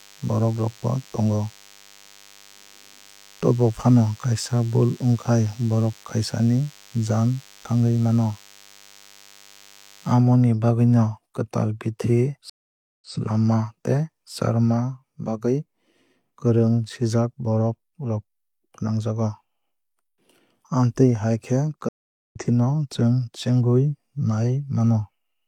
borok rok bo tongo. Tobophano kaisa bul wngkhai borok kaisa ni jaan thangwui mano. Amoni bagwui no kwtal bithi swlamna tei charwna bagwui kwrwng sijak borok rok fwnangjago. Amtwui hai khe bithi no chwng chengwui nai mano.